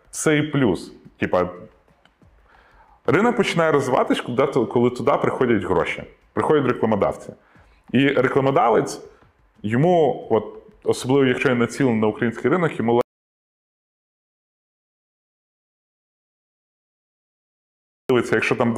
це і плюс. Типа, ринок починає розвиватись, коли туди приходять гроші, приходять рекламодавці. І рекламодавець йому, от, особливо якщо я націлений на український ринок, йому легше подивиться, якщо там